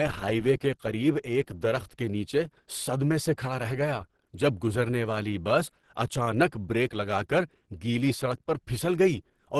high وے کے قریب ایک درخت کے نیچے صدمے سے کھڑا رہ گیا جب گزرنے والی بس اچانک بریک لگا کر گیلی سڑک پر پھسل گئی